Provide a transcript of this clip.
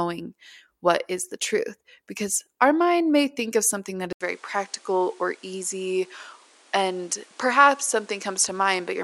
knowing what is the truth. Because our mind may think of something that is very practical or easy, and perhaps something comes to mind, but your